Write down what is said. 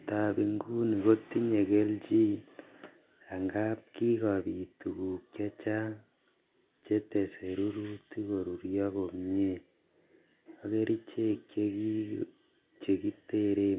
ab inguni kotinyee keljin amuun kibobit tukuk chechang jetese rurutik koriryoo komie ,ak kerechek chekiteren